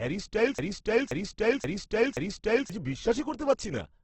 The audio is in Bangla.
হ্যারি স্টাইল্‌স যে বিশ্বাসই করতে পারছি না!